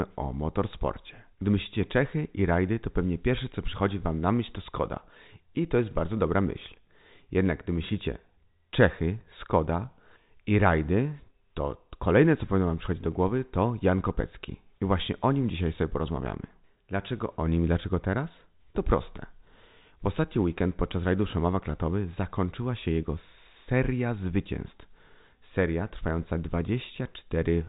o motorsporcie. Gdy myślicie Czechy i rajdy, to pewnie pierwsze co przychodzi Wam na myśl to Skoda. I to jest bardzo dobra myśl. Jednak gdy myślicie Czechy, Skoda i rajdy, to kolejne co powinno Wam przychodzić do głowy to Jan Kopecki. I właśnie o nim dzisiaj sobie porozmawiamy. Dlaczego o nim i dlaczego teraz? To proste. W ostatni weekend podczas rajdu Szamawa Klatowy zakończyła się jego seria zwycięstw. Seria trwająca 24